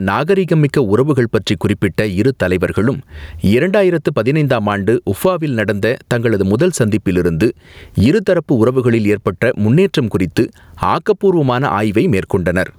நாகரீகம் மிக்க உறவுகள் பற்றிக் குறிப்பிட்ட இரு தலைவர்களும், இரண்டாயிரத்து பதினைந்தாம் ஆண்டு உஃபாவில் நடந்த தங்களது முதல் சந்திப்பில் இருந்து, இருதரப்பு உறவுகளில் ஏற்பட்ட முன்னேற்றம் குறித்து ஆக்கப்பூர்வமான ஆய்வை மேற்கொண்டனர்.